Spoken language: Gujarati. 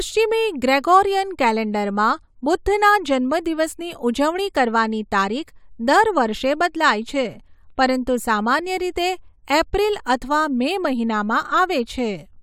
પશ્ચિમી ગ્રેગોરિયન કેલેન્ડરમાં બુદ્ધના જન્મદિવસની ઉજવણી કરવાની તારીખ દર વર્ષે બદલાય છે, પરંતુ સામાન્ય રીતે એપ્રિલ અથવા મે મહિનામાં આવે છે.